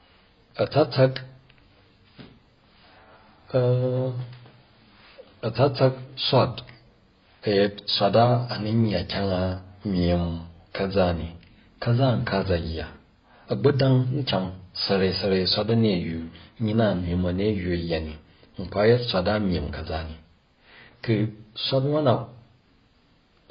a̱tsatsa atsatsak swat, a̱ yet swat a, ani yya kyang a myim kaza ni, ka̱za nka a za yya, agbodong kyang nsarei, sarei u̱ swat aneywu, nyyi na myimi aneywu a̱ yya ni, nkpa yet swat a̱ myim ka̱za ni. Ku̱ swat nwam na,